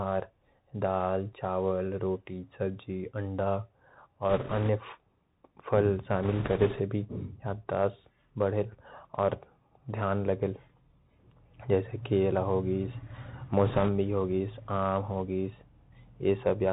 आहार जैसे दाल चावल रोटी अंडा। अन्य फल शामिल करे से भी यादाश्त बढ़ेल। जैसे केला, मौसंबी,